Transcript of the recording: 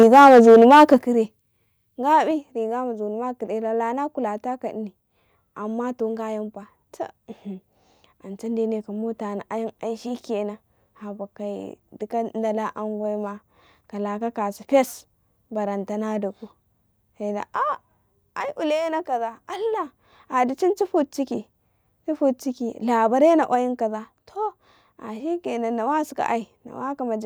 ﻿Riga ma zunima ka kre nga bi riga ma zunima ka kre lana kulata ka ini ammato nga yanfa an ce ndene ka mota ni ayam ai shikenan bam ta duka dala chadima kalaka kasu fes baran tana duka ah ai uleyena kaza ndagai dichin ci futa chiki, chi fut chiki, ai bare na kwayin ma kazaa allah a to shikkenan na wasika ai